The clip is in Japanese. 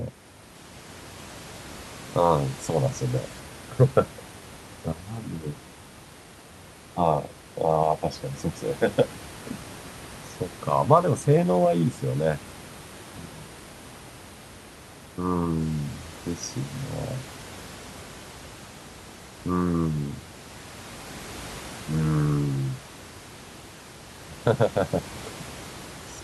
ね。うん、そうなんですよね。なんで、ああ、ああ、確かにそうですね。そっか。まあでも性能はいいですよね。うん、うんですよね。うん、うん。そ